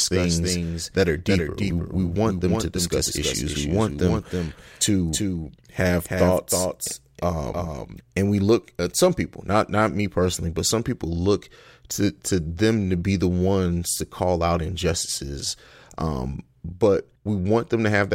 discuss things that are deeper. We we want them to discuss issues. We want them to have thoughts. Um, and we look at uh, some people, not not me personally, but some people look to to them to be the ones to call out injustices. Um, but we want them to have